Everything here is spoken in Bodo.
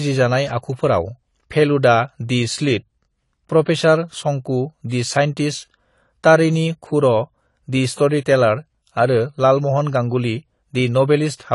जानाय आखुफोराव Feluda the sleuth, professor Shonku the scientist, Tarini Khuro the storyteller आरो लालमहन गांगुली दि नभेलिस्त